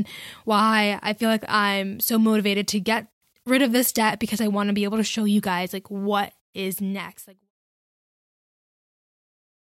why I feel like I'm so motivated to get rid of this debt because I want to be able to show you guys like what is next. Like what does life after